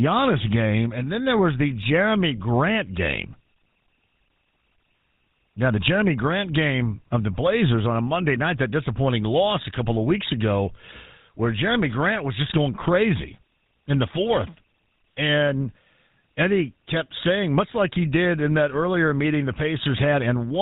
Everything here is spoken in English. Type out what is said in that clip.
Giannis game, and then there was the Jerami Grant game. Yeah, the Jerami Grant game of the Blazers on a Monday night, that disappointing loss a couple of weeks ago, where Jerami Grant was just going crazy in the fourth. And Eddie kept saying, much like he did in that earlier meeting the Pacers had and